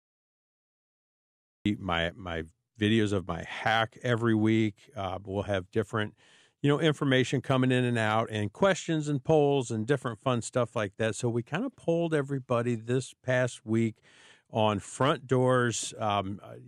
see my my videos of my hack every week. Uh, we'll have different you know, information coming in and out and questions and polls and different fun stuff like that. So we kind of polled everybody this past week on front doors. Um, uh,